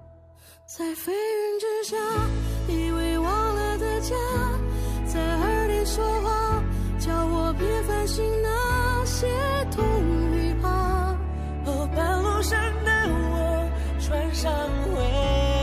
在飞云之下，以为忘了的家，在耳里说话，叫我别烦心啊。